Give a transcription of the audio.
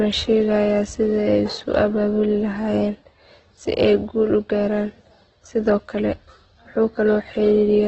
sheegaya sida ay isu abaabuli lahaayeen si ay guul u gaaraan sidoo kale wuxuu kala xiriiyaa